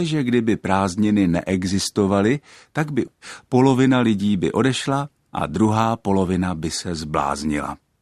že kdyby prázdniny neexistovaly, tak by Polovina lidí by odešla a druhá polovina by se zbláznila.